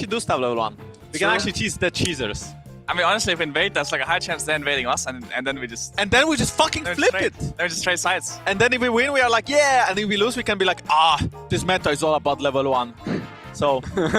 do stuff level one. We True. can actually cheese the cheesers. I mean, honestly, if we invade, there's like a high chance they're invading us, and, and then we just... And then we just fucking flip straight, it! Then we just trade sides. And then if we win, we are like, yeah! And if we lose, we can be like, ah, this meta is all about level 1. So, we